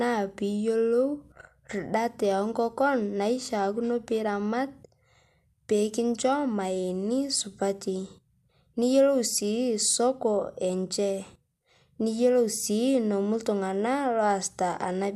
naa piiyolou ridat enkokon naishiakino piramat pikinsho mayeeni supatii niyelou sii soko enshe niyelou sii nomuu ltung'ana laosita ana